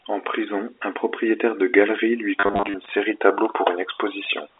En prison, un propriétaire de galerie lui commande une série tableaux pour une exposition.